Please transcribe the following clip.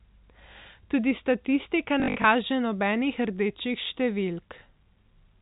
Tudi statistika ne kaže nobenih rdečih številk.